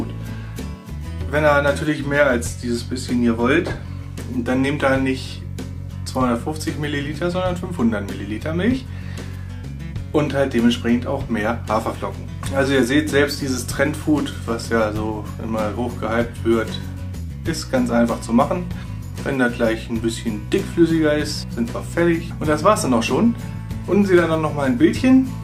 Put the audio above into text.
Wenn ihr natürlich mehr als dieses bisschen hier wollt, dann nehmt ihr nicht 250 Milliliter, sondern 500 Milliliter Milch und halt dementsprechend auch mehr Haferflocken. Also ihr seht, selbst dieses Trendfood, was ja so immer hochgehypt wird, ist ganz einfach zu machen. Wenn das gleich ein bisschen dickflüssiger ist, sind wir fertig. Und das war's dann auch schon. Unten seht ihr dann nochmal ein Bildchen.